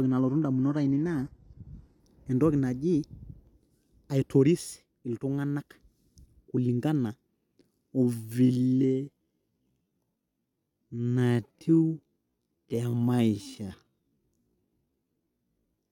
nalotu indamunot aaineii naa entoki naji aitoris iltung'anak kulinkana ovile natiu temaisha